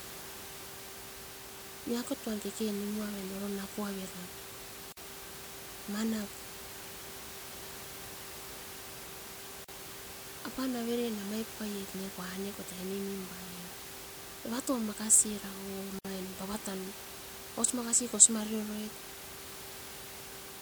nia kotuan kekei nimu aven oro napu avera manap apan averei namaip paiet mine ko ane kot aine minni baietueva top makasi era o- omain baba tan os makasi kos mareu koit.